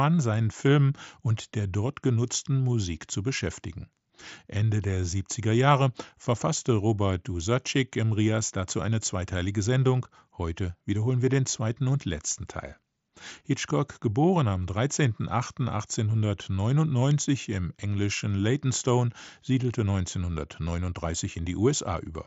Mann, seinen Filmen und der dort genutzten Musik zu beschäftigen. Ende der 70er Jahre verfasste Robert Dusacik im Rias dazu eine zweiteilige Sendung. Heute wiederholen wir den zweiten und letzten Teil. Hitchcock, geboren am 13.08.1899 im englischen Leytonstone, siedelte 1939 in die USA über.